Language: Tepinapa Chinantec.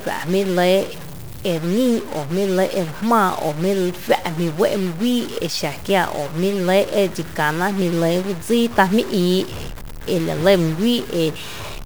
juá’ jmí re lɇ ere ñín o jmí’ re lɇ ere jmⱥⱥ o jmí’ fá’ jmí’ ‘uɇ’ mý guíi exa kiaa o jmí’ re lɇ edxi kä ná jmí lɇ ú dsíi ta jmí’ ii ela lɇ mý guíi e